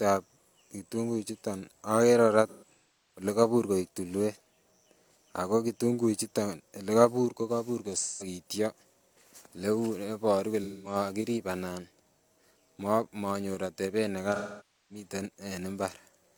ab kitunguuik chutok okere koraa ole koibur koik tulwet ako kitunguik chutok ole koibur ko koibur kosokityoo leu ne iboruu kole mokirib anan monyor otebet nekararan miten en imbar.